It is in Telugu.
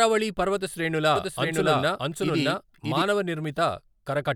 ఆరావళి పర్వతశ్రేణుల అంచునున్న ఇది మానవ నిర్మిత కరకట్ట.